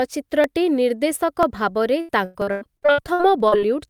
ଚଳଚ୍ଚିତ୍ରଟି ନିର୍ଦ୍ଦେଶକ ଭାବରେ ତାଙ୍କର ପ୍ରଥମ ବଲିଉଡ୍‌